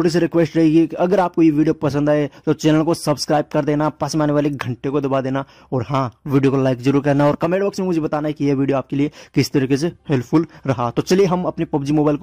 सी request रहेगी कि अगर आपको ये वीडियो पसंद आए तो चैनल को सब्सक्राइब कर देना पास में आने वाले घंटे को दबा देना और हाँ वीडियो को लाइक जरूर करना और कमेंट बॉक्स में मुझे बताना है कि यह वीडियो आपके लिए किस तरीके से हेल्पफुल रहा तो चलिए हम अपने पबजी मोबाइल को